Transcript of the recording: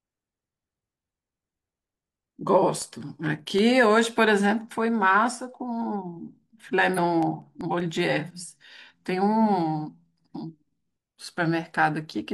Gosto. Aqui hoje, por exemplo, foi massa com filé mignon, molho de ervas. Tem um supermercado aqui que